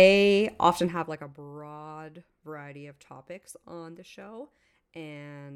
They often have like a broad variety of topics on the show. And